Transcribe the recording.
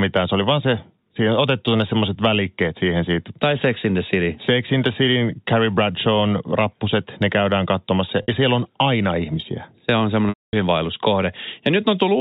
mitään, se oli vaan se siihen on otettu ne semmoiset välikkeet siihen siitä. Tai Sex in the City. Sex in the City, Carrie Bradshawn, rappuset, ne käydään katsomassa ja siellä on aina ihmisiä. Se on semmoinen pyhinvailuskohde. Ja nyt on tullut